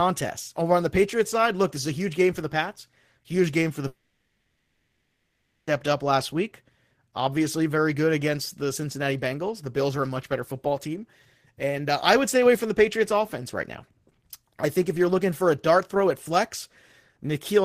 contests. Over on the Patriots side, look, this is a huge game for the Pats, huge game for the stepped up last week. Obviously, very good against the Cincinnati Bengals. The Bills are a much better football team. And uh, I would stay away from the Patriots offense right now. I think if you're looking for a dart throw at flex, N'Keal